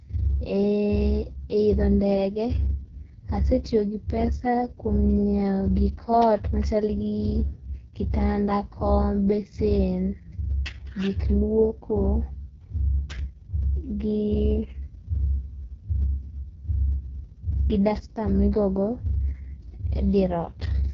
ee idho ndege, asetiyo gi pesa kuom nyiew gik ot machal gi kitanda, kom, besen, gik luoko, gi ,gi duster migogo dier ot.